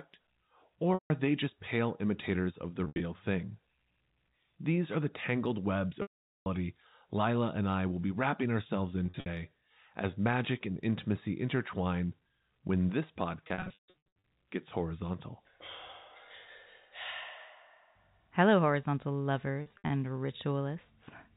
Or are they just pale imitators of the real thing? These are the tangled webs of reality Lila and I will be wrapping ourselves in today as magic and intimacy intertwine when this podcast gets horizontal. Hello, horizontal lovers and ritualists.